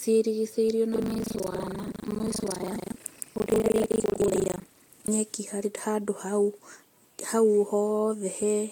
cirigicĩirio na mesh wire ũrĩa ĩĩ kũrĩá nyekĩ handũ hau hothe